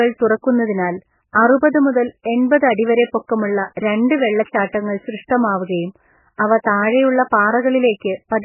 തുറക്കുന്നതിനാല്‍ അറുപത് മുതൽ എണ്‍പത് അടി വരെ പൊക്കമുള്ള രണ്ട് വെള്ളച്ചാട്ടങ്ങള്‍ സൃഷ്ടമാവുകയും അവ താഴെയുള്ള പാറകളിലേക്ക്